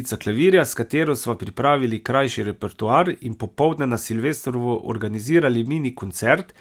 klavirja, s katero sva pripravili krajši repertoar in popoldne na silvestrovo organizirali mini koncert